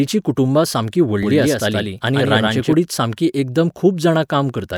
कुटुंबां सामकी व्हडलीं आसतालीं आनी रांदचे कुडींत सामकीं एकदम खूब जाणां काम करतालीं.